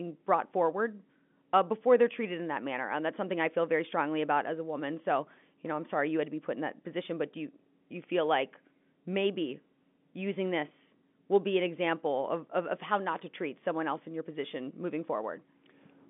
brought forward uh, before they're treated in that manner. And that's something I feel very strongly about as a woman. So, you know, I'm sorry you had to be put in that position, but do you, you feel like maybe using this will be an example of, of, of how not to treat someone else in your position moving forward?